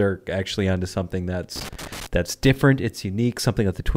are actually onto something that's that's different. It's unique, something that the Twin